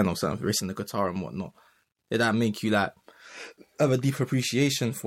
certain riffs in the guitar and whatnot. Did that make you like have a deep appreciation for